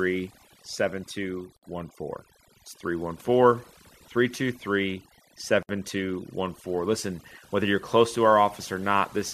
7214. It's 314 323 7214. Listen, whether you're close to our office or not, this